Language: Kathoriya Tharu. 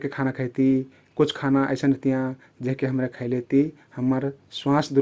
खाना खैती । कुछ खाना अइसन रहतियाँ जेहके हमरे खैलेति हम्मर स्वाँस